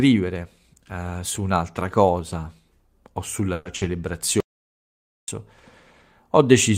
scrivere eh, su un'altra cosa o sulla celebrazione marzo. Ho deciso